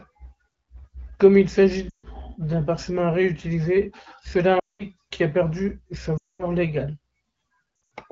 Comme il s'agit d'un parchemin réutilisé, cela implique qu'il a perdu sa valeur légale.